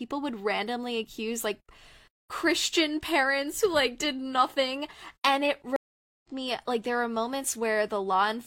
people would randomly accuse like Christian parents who like did nothing. And it me like there are moments where the law